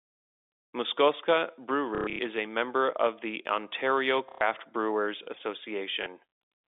Muskoka Brewery is a member of the Ontario Craft Brewers Association.